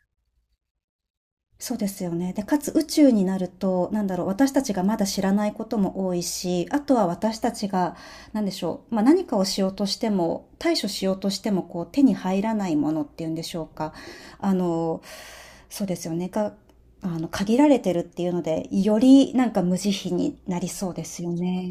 そうですよね。で、かつ宇宙になると、なんだろう、私たちがまだ知らないことも多いし、あとは私たちが、なんでしょう、まあ、何かをしようとしても、対処しようとしても、こう、手に入らないものっていうんでしょうか。あの、そうですよね。が、あの、限られてるっていうので、よりなんか無慈悲になりそうですよね。